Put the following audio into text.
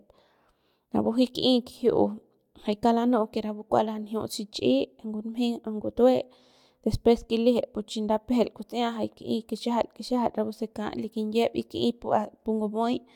napu jiuk ki'i kijiu'u jay kauk la nu'u que rapu kua lanjiuts xich'i ngumje ngutue después klijip pu chi ndapejel kutsia jay ki'i kixiajal kixiajal rapu se ka pu kinyiep y a ki'i pu ngupuiy